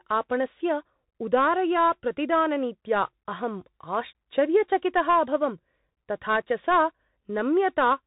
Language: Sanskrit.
आपणस्य उदारया प्रतिदाननीत्या अहम् आश्चर्यचकितः अभवं, तथा च सा नम्यता